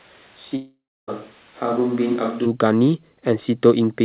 Xi Harun Bin Abdul Ghani and Sitoh Yih Pin